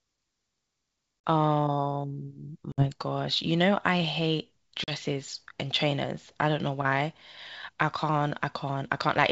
Oh my gosh. You know, I hate dresses and trainers. I don't know why. I can't, I can't, I can't. Like,